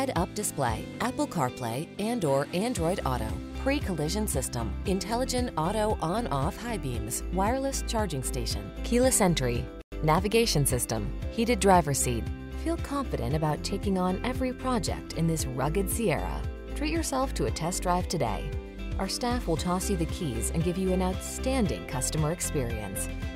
head-up display, Apple CarPlay and or Android Auto, pre-collision system, intelligent auto on-off high beams, wireless charging station, keyless entry, navigation system, heated driver seat. Feel confident about taking on every project in this rugged Sierra. Treat yourself to a test drive today. Our staff will toss you the keys and give you an outstanding customer experience.